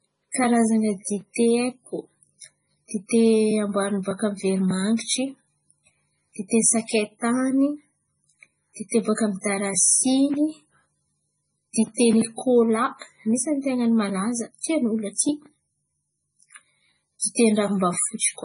Karazan̈a dite haiko: dite amboariny bôkà amin'ny veromangitry, dite sakaitany, dite bôkà amin'ny darasiny, diten'ny kolà an̈isany ten̈a ny malaza, tian'olo aty, diten'ny ravimbavotsy koà.